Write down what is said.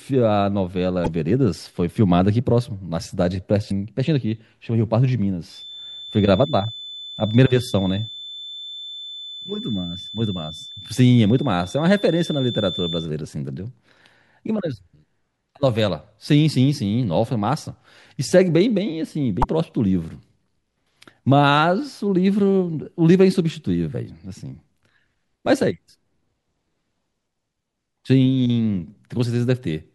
fi- a novela Veredas foi filmada aqui próximo, na cidade perto aqui- pertinho daqui, chama Rio Pardo de Minas. Foi gravado lá. A primeira versão, né? Muito massa, muito massa. Sim, é muito massa. É uma referência na literatura brasileira, assim, entendeu? Guimarães, a novela. Sim, sim, sim. Nova, massa. E segue bem, bem, assim, bem próximo do livro. Mas o livro, o livro é insubstituível, velho. Assim. Mas é isso. Sim, com certeza deve ter.